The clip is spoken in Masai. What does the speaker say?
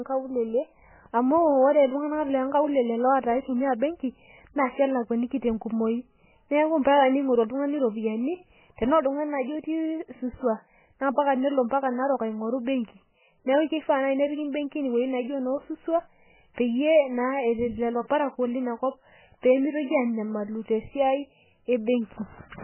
onkaulele amu wore ltunganak loonkaulele oitumia mbenkii ,na kelakwakino tenkumoi neaku mpaka ningoru oltungani ropiyiani tena oltungani naji otii suswa na ambaka peelo narok aingoru embenki, neaku keyiu nai nepiki mbenkini ewoi nijo suswa peyie naa etil lolo parakuo lina kop pemeitoki anyamalu ten siaai ebenki.